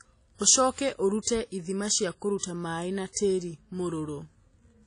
Ũcoke ũrute ithima cia kũruta maĩ na tĩĩri mũruru.